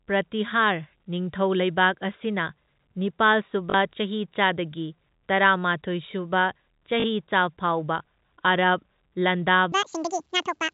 ꯄ꯭ꯔꯇꯤꯍꯥꯔ ꯅꯤꯡꯊꯧ ꯂꯩꯕꯥꯛ ꯑꯁꯤꯅ ꯅꯤꯄꯥꯜ ꯁꯨꯕ ꯆꯍꯤꯆꯥꯗꯒꯤ ꯇꯔꯥꯃꯥꯊꯣꯢ ꯁꯨꯕ ꯆꯍꯤꯆꯥ ꯐꯥꯎꯕ ꯑꯥꯔꯕ ꯂꯥꯟꯗꯥꯕꯁꯤꯡꯗꯒꯤ ꯉꯥꯛꯊꯣꯛꯄ